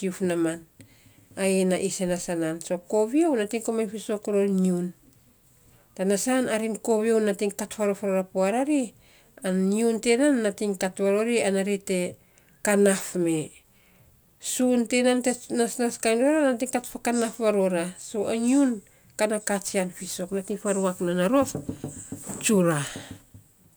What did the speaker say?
naaman. Ayei, na isen na sanaan. So kovio, nainy komainy fiisok ror nyiun, tana sa arin kovio nating kat faarof ror a pua rari, ana nyiun tiya nan, nating kat varori ana ri te kanaf me. Suun tinan te nasnas kan rora, nating kat varora, ra te kanaf me. So a nyiun kaa na katsian fiisok nating faruak non a rof tsura.